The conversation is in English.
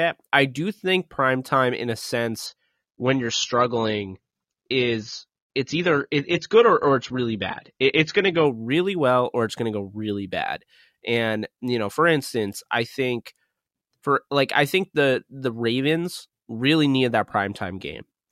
at it. I do think prime time, in a sense, when you're struggling, is it's either it, it's good or, or it's really bad. It, it's going to go really well or it's going to go really bad. And you know, for instance, I think for like I think the the Ravens really needed that primetime game